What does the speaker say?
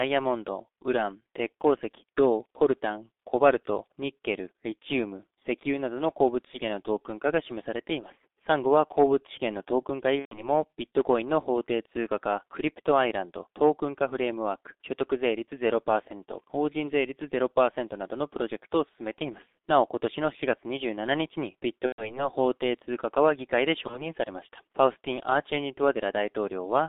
イヤモンド、ウラン、鉄鉱石、銅、コルタン、コバルト、ニッケル、リチウム、石油などの鉱物資源のトークン化が示されています。サンゴは鉱物資源のトークン化以も、ビットコインの法定通貨化、クリプトアイランド、トークン化フレームワーク、所得税率0%、法人税率0%などのプロジェクトを進めています。なお、今年の4月27日に、ビット法定通貨化は議会で承認されました。ファウスティン・アーチェンジ・トゥアデラ大統領は、